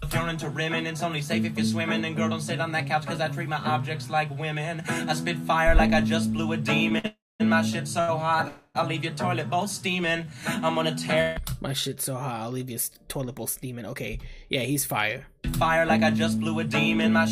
Turn into rimming, it's only safe if you're swimming. And girl, don't sit on that couch, cause I treat my objects like women. I spit fire like I just blew a demon. My shit's so hot, I'll leave your toilet bowl steaming. I'm gonna tear. My shit so hot, I'll leave your toilet bowl steaming. Okay, yeah, he's fire. Fire like I just blew a demon. My